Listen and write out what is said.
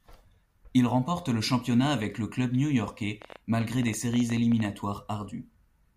Il remporte le championnat avec le club new-yorkais malgré des séries éliminatoires ardues.